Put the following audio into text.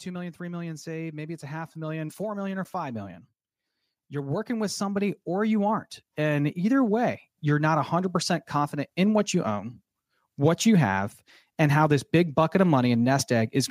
two million, three million saved, maybe it's a half a million, four million, or five million you're working with somebody or you aren't. And either way, you're not 100% confident in what you own, what you have, and how this big bucket of money and nest egg is